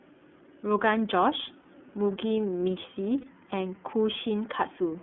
Rogan Josh Mugi Meshi and Kushikatsu